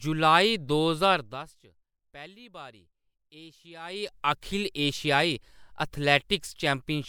जुलाई दो ज्हार दस च, पैह्‌ली बारी एशियाई अखिल एशियाई एथलेटिक्स चैम्पियनशिप